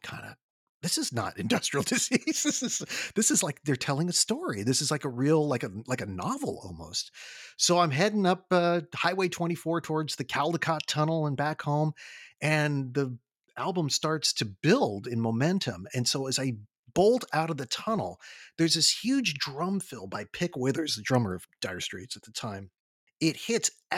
kind of this is not industrial disease. this is this is like they're telling a story. This is like a real like a like a novel almost. So I'm heading up uh, Highway 24 towards the Caldecott Tunnel and back home, and the album starts to build in momentum. And so as I bolt out of the tunnel, there's this huge drum fill by Pick Withers, the drummer of Dire Straits at the time. It hits